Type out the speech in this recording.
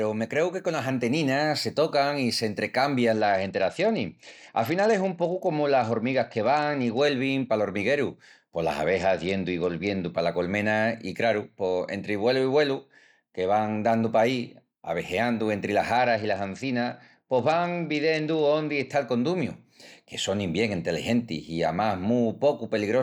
peru me creu que conas anteninas se tocan i s'entrecambian las enteracionis. Afinal es un pocu comu las hormigas que van i güelvin pal hormigueru, pos las abejas diendu i golviendu pala colmena i, craru, pos entri vuelu i vuelu que van dandu paí abejeandu entri las xaras i las anzinas pos van videndu óndi está'l condumiu, que sonin bien enteligentis i amás mu pocu peligrosas,